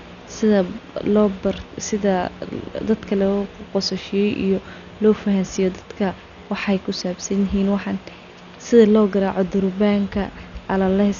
muhim ah sas si lofahansiyo dadka waxay kusabsan yihin, sida logaraco durbanka alaleska